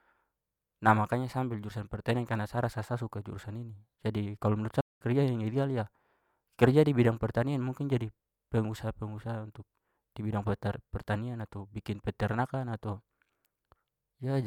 Nah, makanya sa ambil jurusan pertanian karena sa rasa sa suka jurusan ini. Jadi kalau menurut saya pekerjaan yang ideal kerja di bidang pertanian. Mungkin jadi pengusaha-pengusaha untuk di bidang peter- pertanian atau bikin peternakan atau jadi